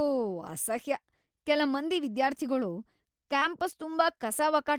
ಅಸಹ್ಯ್, ಕೆಲ ಮಂದಿ ವಿದ್ಯಾರ್ಥಿಗೊಳು ಕ್ಯಾಂಪಸ್‌ ತುಂಬಾ ಕಸಾ